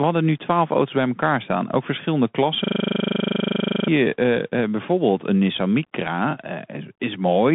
hadden nu twaalf auto's bij elkaar staan. Ook verschillende klasses. je eh, eh, bijvoorbeeld een Nissan Micra. is mooi.